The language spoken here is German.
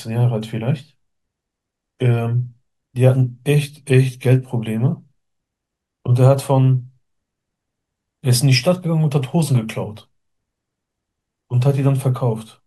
Jahre alt vielleicht, ähm, die hatten echt, echt Geldprobleme. Und er hat von, er ist in die Stadt gegangen und hat Hosen geklaut und hat die dann verkauft.